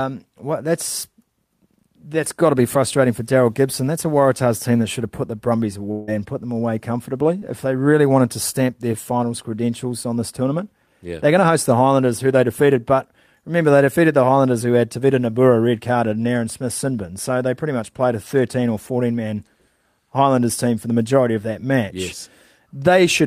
well, that's that's got to be frustrating for Daryl Gibson. That's a Waratahs team that should have put the Brumbies away and put them away comfortably if they really wanted to stamp their finals credentials on this tournament. Yeah. They're going to host the Highlanders, who they defeated, but remember they defeated the Highlanders, who had Tavita Nabura red carded and Aaron Smith Sinbin. So they pretty much played a 13 or 14 man Highlanders team for the majority of that match. Yes. They should